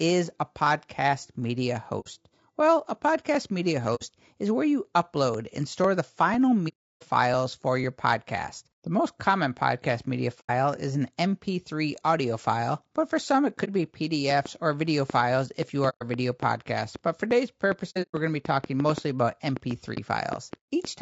is a podcast media host? Well, a podcast media host is where you upload and store the final media files for your podcast. The most common podcast media file is an MP3 audio file, but for some it could be PDFs or video files if you are a video podcast. But for today's purposes, we're going to be talking mostly about MP3 files. Each